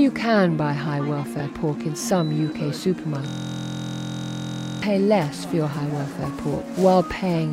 you can buy high welfare pork in some UK supermarkets, pay less for your high welfare pork while paying